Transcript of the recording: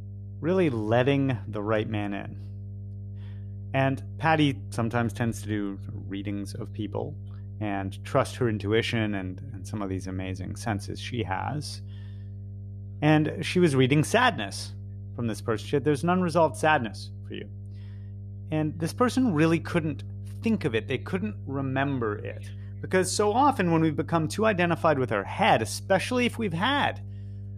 really letting the right man in. And Patti sometimes tends to do readings of people and trust her intuition and, and some of these amazing senses she has. And she was reading sadness from this person. She said, There's an unresolved sadness for you. And this person really couldn't think of it, they couldn't remember it. Because so often when we have become too identified with our head, especially if we've had